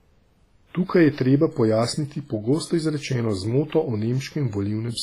Tukaj je treba pojasniti pogosto izrečeno zmoto o nemškem volilnem